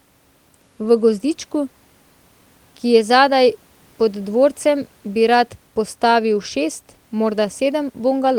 V gozdičku, ki je zadaj pod dvorcem, bi rad postavil šest, morda sedem bungalovov.